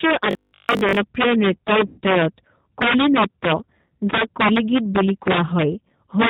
আটাইতকৈ জনপ্ৰিয় নৃত্যৰ ভিতৰত কোলি নৃত্য যাক কোলিগীত বুলি কোৱা হয়